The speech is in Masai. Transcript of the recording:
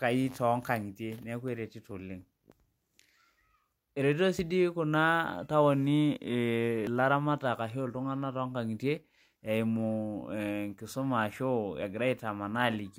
tonkangitie neaku eretito oleng eretito sinye kuna tauni laramatak to kangitie eimu enkisuma egira aitamanaa alikio